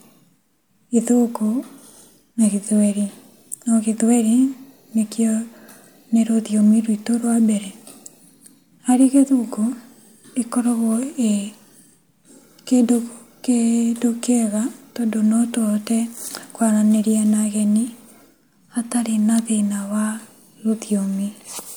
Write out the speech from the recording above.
gĩthũngũ na gĩthweri, no gĩthweri nĩ rũthiomi rwito rwa mbere. Harĩ gĩthũngũ ĩkoragwo ĩ kĩndũ kĩega, tondũ no tũhote kwaranĩria na ageni hatarĩ na thĩna wa rũthiomi.